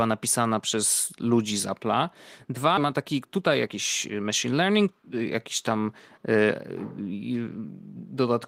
napisana przez ludzi z Apple'a. Dwa, ma taki tutaj jakiś y, machine learning, y, jakieś tam y, dodatkowe